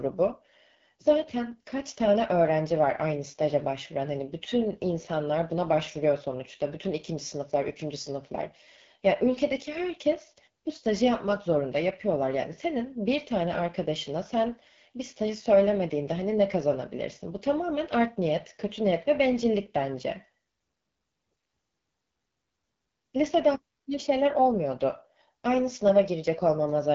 grubu. Zaten kaç tane öğrenci var aynı staja başvuran? Hani bütün insanlar buna başvuruyor sonuçta. Bütün ikinci sınıflar, üçüncü sınıflar. Yani ülkedeki herkes bu stajı yapmak zorunda. Yapıyorlar yani. Senin bir tane arkadaşına sen bir stajı söylemediğinde hani ne kazanabilirsin? Bu tamamen art niyet, kötü niyet ve bencillik bence. Lisede bir şeyler olmuyordu. Aynı sınava girecek olmamıza